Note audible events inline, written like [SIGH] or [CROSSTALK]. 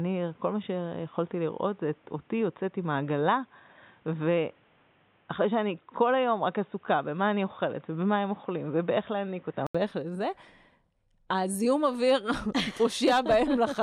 ואני, כל מה שיכולתי לראות זה את אותי יוצאת עם העגלה, ואחרי שאני כל היום רק עסוקה במה אני אוכלת ובמה הם אוכלים ובאיך להניק אותם ואיך לזה, הזיהום אוויר [LAUGHS] פושע בהם